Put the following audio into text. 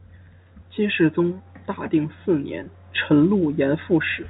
金世宗大定四年辰渌盐副使